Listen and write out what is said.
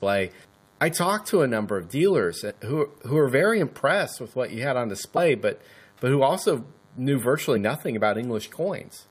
display, I talked to a number of dealers who who are very impressed with what you had on display, but but who also knew virtually nothing about English coins.